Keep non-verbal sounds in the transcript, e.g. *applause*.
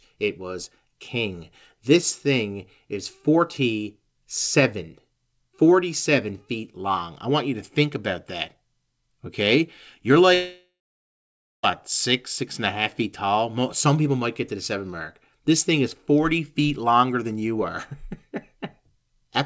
it was king. This thing is 40. 47, 47 feet long. I want you to think about that. Okay? You're like, what, six, six and a half feet tall? some people might get to the seven mark. This thing is 40 feet longer than you are. *laughs*